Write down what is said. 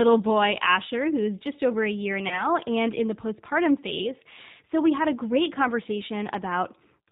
little boy, Asher, who's just over a year now, and in the postpartum phase. So we had a great conversation about